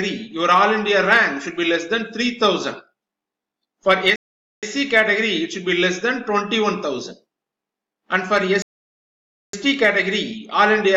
your All India rank should be less than 3000. For SC category, it should be less than 21,000. And for ST category, All India